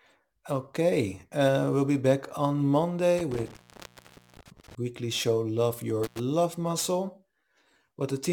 Okay, uh, we'll be back on Monday weekly show Love Your Love Muscle. What the team